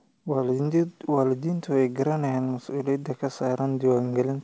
Waalidiintu way garanayaan mas'uuliyadda ka saaran diiwaangelinta